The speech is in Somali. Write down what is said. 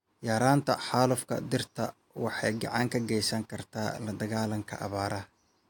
Yaraynta xaalufka dhirta waxay gacan ka geysan kartaa la dagaalanka abaaraha.